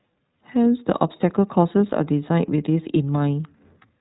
hence the obstacle courses are designed with this in mind